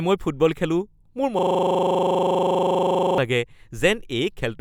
মই ফুটবল খেলোঁ, মোৰ লাগে যেন এই খেলটো